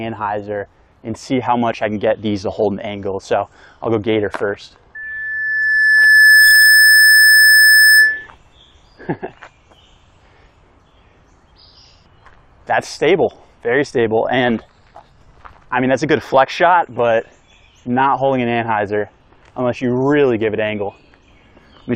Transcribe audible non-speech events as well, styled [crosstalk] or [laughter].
anhyzer and see how much I can get these to hold an angle. So I'll go Gator first. [laughs] that's stable, very stable. And I mean, that's a good flex shot, but not holding an anhyzer unless you really give it angle. Let me